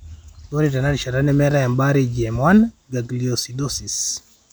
Ore tenarishata nemeetai embaare e GM1 gangliosidosis.